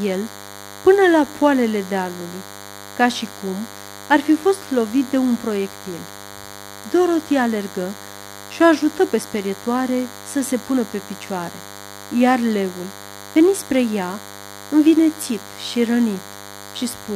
el până la poalele dealului, ca și cum ar fi fost lovit de un proiectil. Dorothy alergă și o ajută pe sperietoare să se pună pe picioare, iar leul veni spre ea, învinețit și rănit, și spuse